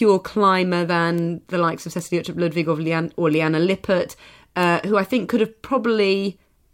climber than the likes of Cecilie Ludwig or, Liane, or Lippert, uh, who I think could have probably,